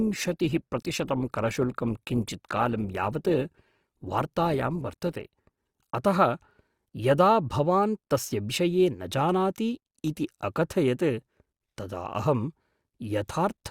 विंशतिः प्रतिशतं करशुल्कं किञ्चित्कालं यावत् वार्तायां वर्तते, अतः यदा भवान् तस्य विषये न जानाति इति अकथयत् तदा अहं यथार्थतया